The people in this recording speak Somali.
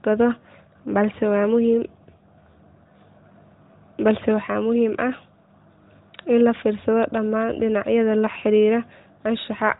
kasbado balse waxaa muhiim ah in laga fiirsado dhammaan dhinacyada la xiriira anshaxa,